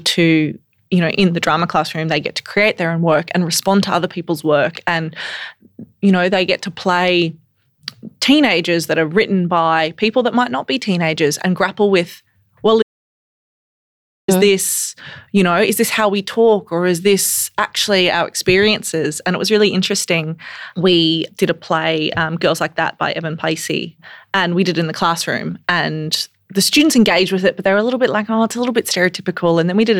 to you know in the drama classroom they get to create their own work and respond to other people's work and you know they get to play teenagers that are written by people that might not be teenagers and grapple with well is this you know is this how we talk or is this actually our experiences and it was really interesting we did a play um, girls like that by Evan Placey and we did it in the classroom and the students engaged with it but they were a little bit like oh it's a little bit stereotypical and then we did